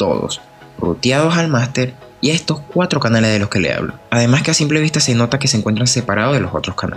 todos, ruteados al master y a estos cuatro canales de los que le hablo. Además que a simple vista se nota que se encuentran separados de los otros canales.